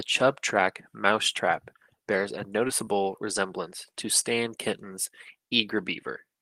Chub track "Mousetrap" bears a noticeable resemblance to Stan Kenton's "Eager Beaver.